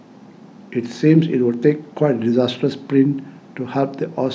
it seems it would take quite disastrous print to help the